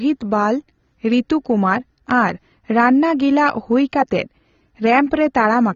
ᱨᱳᱦᱤᱛ ᱵᱟᱞ, ᱨᱤᱛᱩ ᱠᱩᱢᱟᱨ ᱟᱨ ᱨᱟᱱᱱᱟ ᱜᱤᱞᱟᱜ ᱦᱩᱭ ᱠᱟᱛᱮᱫ ᱨᱮᱢᱯᱨᱮ ᱛᱟᱲᱟᱢ